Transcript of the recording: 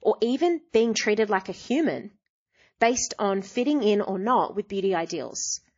or even being treated like a human based on fitting in or not with beauty ideals.